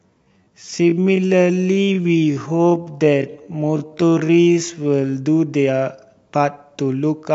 similarly we hope that motorist will do their part to look